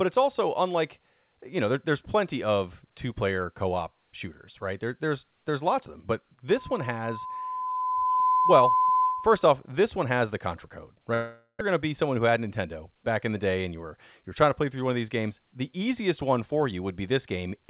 but it's also unlike, you know, there, there's plenty of two player co op shooters, right? There, there's there's lots of them, but this one has. Well, first off, this one has the Contra code, right? going to be someone who had Nintendo back in the day and you were you're trying to play through one of these games, the easiest one for you would be this game